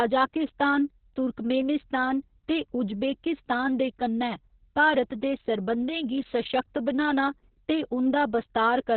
Tajikistan, Turkmenistan ते Uzbekistan दे कन्नै भारत दे सरबंधें गी सशक्त बनाना ते उं'दा बस्तार